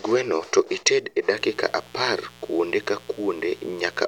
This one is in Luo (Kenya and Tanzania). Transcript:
gweno to ited e dakika apar kuonde ka kuonde nyaka